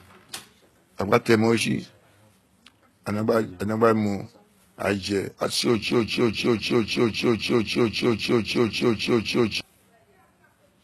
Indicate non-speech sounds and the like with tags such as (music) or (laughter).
a gba no gba mo (noise) aa je a so je